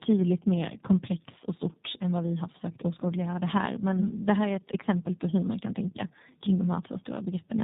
betydligt mer komplext och stort än vad vi har försökt åskådliggöra det här. Men mm. det här är ett exempel på hur man kan tänka kring de här två stora begreppen i